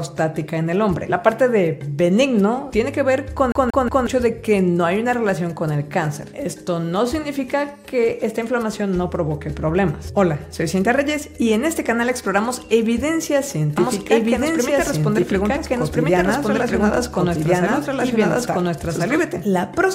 prostática en el hombre. La parte de benigno tiene que ver con hecho de que no hay una relación con el cáncer. Esto no significa que esta inflamación no provoque problemas. Hola, soy Cintia Reyes y en este canal exploramos evidencia científica que nos permite responder preguntas cotidianas relacionadas con nuestra salud y bienestar. Suscríbete. La